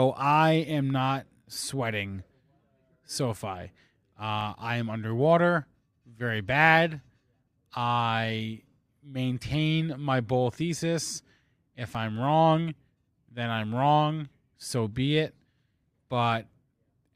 I am not sweating SoFi. Uh, I am underwater, very bad. I maintain my bull thesis. If I'm wrong, then I'm wrong. So be it. But